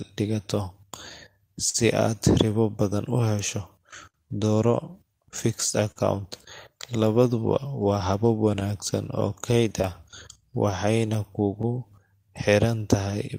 dhigato si aad ribo badan u hesho – dooro fixed account. Labaduba waa habab wanaagsan oo kayd ah, waxayna kugu xiran tahay